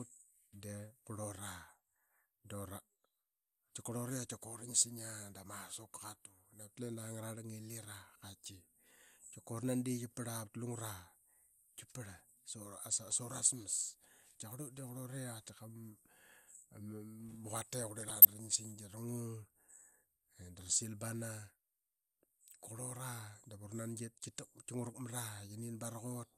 ut aa. Tika qurlut i uransingia dama asuka qa tu navat lina ngararlang i lira. Tita ura nan dii qi qiparl qa baraqut sa ura smqs. Qatkia qarl ut di qurl ut i ama quata i qurlira da i ransing da ura ngung da rasil bana. Qurls ura da qititka. a ngarlnangi qia ngurak mat baraqura